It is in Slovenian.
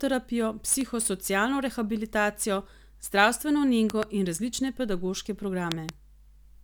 terapijo, psihosocialno rehabilitacijo, zdravstveno nego in različne pedagoške programe.